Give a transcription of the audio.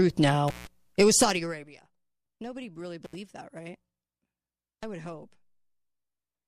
truth now, it was Saudi Arabia. Nobody really believed that, right? I would hope.